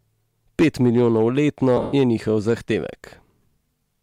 Pet milijonov letno je njihov zahtevek.